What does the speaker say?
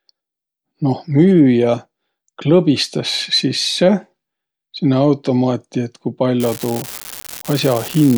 Noh, müüjä klõbistas sisse sinnäq automaati, et kupall'o tuu as'a hind